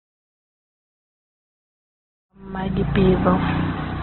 nono adimba chal mar cham ma gipidho.